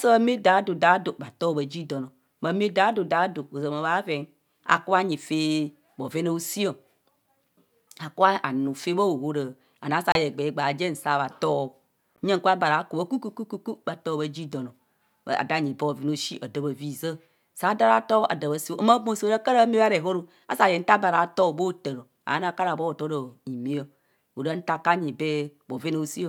Asaa bha mạạ daadu bha too bha ji don. bha mạạ daadu ozoma bhaven akuba nyi fi bhoven oshi akuba nu fi bha othora anang bhe egbee egbee ajem saa too ku ku ku ku bhsji don adaa nyi bee bhoven aoshi, adas bha viizaa. saa daa rataa bho. saa das raataa adaa bha saa bho. maa mo suo raa kara mee bha rehoro a saa yeng nte bee ara bha tuo leho taaro haoni kara bho toro himas o ora nta ka nyi bee bhoven aoshi.